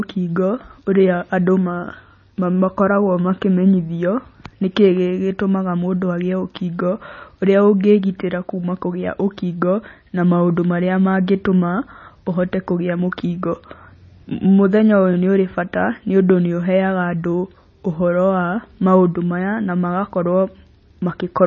mũkingo ũrĩa andũ makoragwo makĩmenyithio nĩkĩĩ gĩtũmaga mũndũ agĩe ũkingo, ũrĩa ũngĩgitĩra kuma kũgĩa ũkingo, na maũndũ marĩa mangĩtũma ũhote kũgĩa mũkingo. Mũthenya ũyũ nĩ ũrĩ bata, nĩũndũ nĩũheaga andũ ũhoro wa maũndũ maya, na magakorwo makĩkorwo